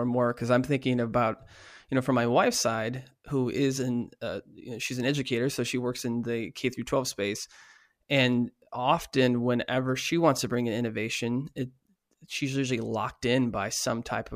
and more because I'm thinking about, you know, from my wife's side, who is in, uh, you know, she's an educator, so she works in the K through 12 space, and often whenever she wants to bring an innovation, it she's usually locked in by some type